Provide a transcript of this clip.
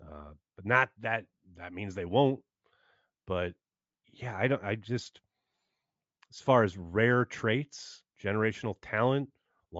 Uh, but not that that means they won't. But yeah, I don't. I just as far as rare traits, generational talent,